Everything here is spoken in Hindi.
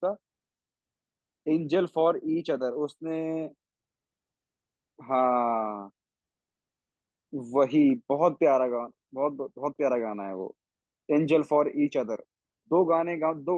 एंजल फॉर ईच अदर उसने हाँ वही बहुत प्यारा गाना बहुत बहुत प्यारा गाना है वो एंजल फॉर ईच अदर दो गाने गा दो